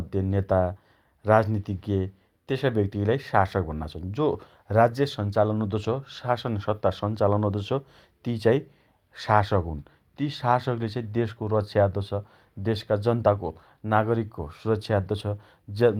अद्दे नेता राजनीतिज्ञ तेसा व्यक्तिलाई शासक भन्ना छन् । जो राज्य सञ्चालन अद्दो छ । शासन सत्ता सञ्चालन अद्दो छ । ती चाइ शासक हुन् । ती शासकले चाइ देशको रक्षा अद्दो छ । देशका जनताको नागरिकको सुरक्षा अद्दो छ । जन